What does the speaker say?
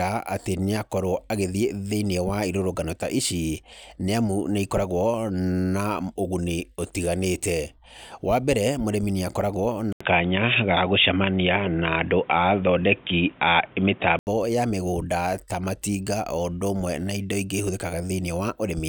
atĩ nĩakorwo agĩthiĩ thĩiniĩ wa irũrũngano ta ici nĩamu nĩ ikoragwo na ũguni ũtiganĩte. Wambere mũrĩmi nĩ akoragwo na kanya ga gũcemania na andũ a athondeki a mĩtambo ya mĩgũnda ta matinga oũndũ ũmwe na indo ingĩ ihũthĩkaga thĩiniĩ wa ũrĩmi,